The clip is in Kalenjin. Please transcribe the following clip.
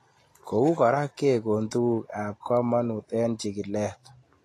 Kou kora kekon tuguk ab kamanut eng' chig'ilet